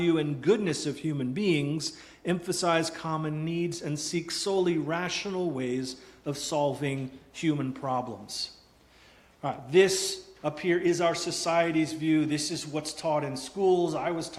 and goodness of human beings, emphasize common needs, and seek solely rational ways of solving human problems. Uh, this up here is our society's view. This is what's taught in schools. I was